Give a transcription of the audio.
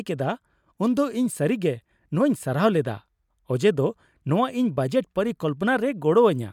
ᱠᱮᱫᱟ ᱩᱱᱫᱚ ᱤᱧ ᱥᱟᱹᱨᱤᱜᱮ ᱱᱚᱶᱟᱧ ᱥᱟᱨᱦᱟᱣ ᱞᱮᱫᱟ ᱚᱡᱮᱫᱚ ᱱᱚᱶᱟ ᱤᱧ ᱵᱟᱡᱮᱴ ᱯᱚᱨᱤᱠᱚᱞᱯᱚᱱᱟ ᱨᱮᱭ ᱜᱚᱲᱚ ᱟᱹᱧᱟ ᱾